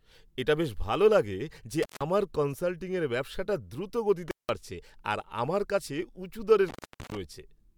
এটা বেশ ভালো লাগে যে আমার কনসাল্টিংয়ের ব্যবসাটা দ্রুতগতিতে বাড়ছে আর আমার কাছে উঁচু দরের রয়েছে।